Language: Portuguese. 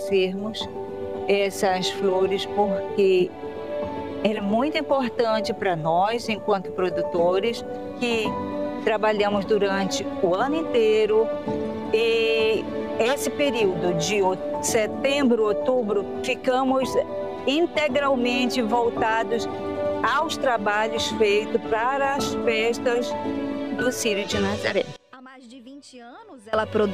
fornecermos essas flores porque é muito importante para nós, enquanto produtores, que trabalhamos durante o ano inteiro e esse período de setembro, outubro, ficamos integralmente voltados aos trabalhos feitos para as festas do Círio de Nazaré. Há mais de 20 anos, ela produz